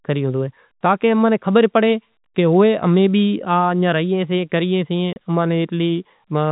کری ڈونگری راکھاں پسے وڑی پٹاٹا راکھاں وری پٹاٹا راکھے وڑی تھوڑو پانڑی ریڑہاں وری ڈھاکی راکھاں وری سڑے بئے ترن چکر پانڑی ریڑہاں وڑی چماٹاں پھولاں وری واڈھاں دھوئی وڑی چماٹا راکھاں